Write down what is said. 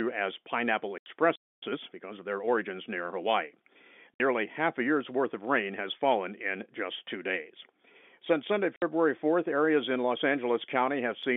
to as Pineapple Expresses because of their origins near Hawaii. Nearly half a year's worth of rain has fallen in just two days. Since Sunday, February 4th, areas in Los Angeles County have seen